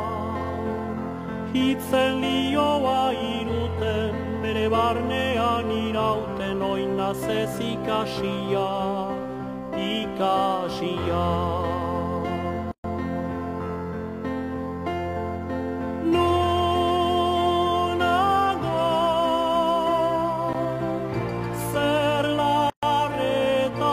hitzen lioa iruten, bere barnean irauten, oin nazez ikasia, ikasia. Lunago, zer larretan,